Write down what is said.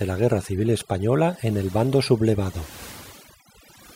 la Guerra Civil Española en el bando sublevado.